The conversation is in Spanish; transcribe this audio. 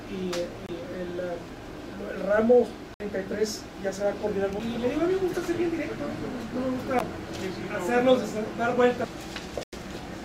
Y, y el, el ramo 33 ya se va a coordinar mucho. Y le digo, a mí me gusta ser bien directo, no me gusta hacerlos dar vueltas.